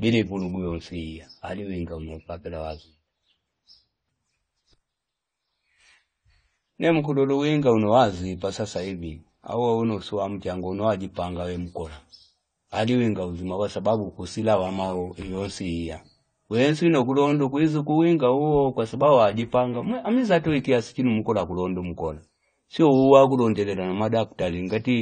bide bulugu yonsi iya. Adi uwinga umuupakela wazi ipa. Nemu kululu uwinga uno wazi ipa sa sahibi, awa unosua mchango, unoha jipanga we mkola. Adi uwinga uzima uwa sababu kusila wamao yonsi iya. We nsino kulondo kuizu, kuwinga uwo, kwa sababu wajipanga. Amizato ikiasikini mkola kulondo mkola. Sio uwa kuru njeleda na mada kutari, ngati,